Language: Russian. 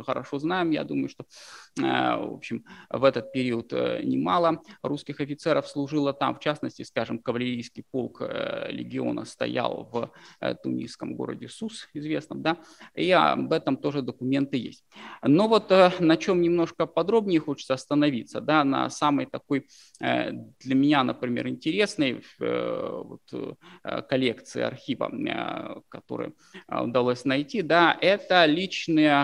хорошо знаем, я думаю, что а, в, общем, в этот период немало русских офицеров служило там. В частности, скажем, кавалерийский полк легиона стоял в тунисском городе Сус, известном, да, и об этом тоже документы есть. Но вот на чем немножко подробнее хочется остановиться, да, на самой такой для меня, например, интересной интересной э, вот, э, коллекции архива, э, который удалось найти, да, это личный,